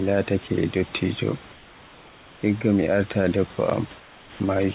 lataake dottijo, igga mi arta debbo am mayde,